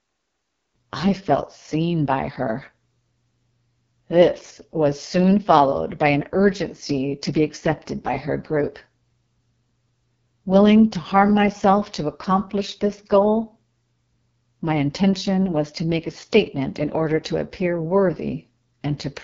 I felt seen by her. This was soon followed by an urgency to be accepted by her group. Willing to harm myself to accomplish this goal, my intention was to make a statement in order to appear worthy and to